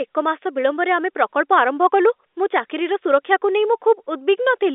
ଏକ ମାସ ବିଳମ୍ବରେ ଆମେ ପ୍ରକଳ୍ପ ଆରମ୍ଭ କଲୁ, ମୋ ଚାକିରିର ସୁରକ୍ଷାକୁ ନେଇ ମୁଁ ଖୁବ୍ ଉଦ୍‌ବିଗ୍ନ ଥିଲି।